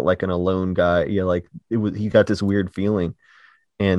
like an alone guy. You know, like it was. He got this weird feeling, and